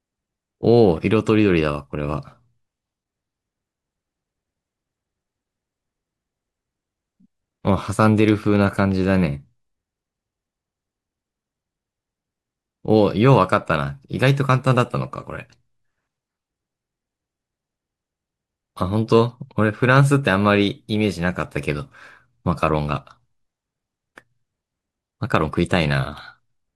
う。おお、色とりどりだわ、これは。うん挟んでる風な感じだね。おお、ようわかったな。意外と簡単だったのか、これ。あ、本当俺、フランスってあんまりイメージなかったけど、マカロンが。マカロン食いたいな。